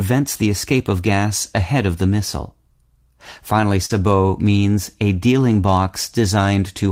prevents the escape of gas ahead of the missile. Finally, sabot means a dealing box designed to